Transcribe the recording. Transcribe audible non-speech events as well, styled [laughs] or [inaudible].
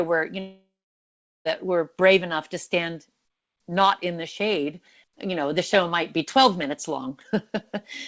were, you that were brave enough to stand not in the shade. You know, the show might be 12 minutes long. [laughs]